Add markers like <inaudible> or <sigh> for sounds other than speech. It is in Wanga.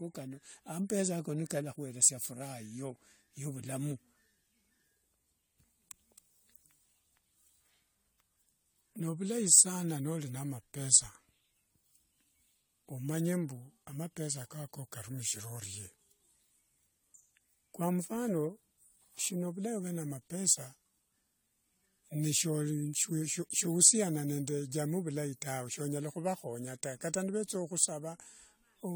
kano amapesa ako nikalakhueresia furaha yiyo yovulamu novulai sanaa nori namapesa omanye mbu amapesa koko okarumishira orie kwa mfano shinovulai ove na mapesa ni <unintelligible> jamii vulai tawe shonyala khuvakhonya taa kata nivetha khukhusava